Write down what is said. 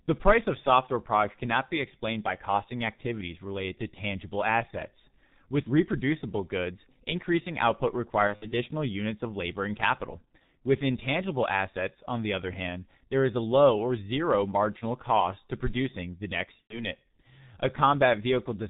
The price of software products cannot be explained by costing activities related to tangible assets. With reproducible goods, increasing output requires additional units of labor and capital. With intangible assets, on the other hand, there is a low or zero marginal cost to producing the next unit a combat vehicle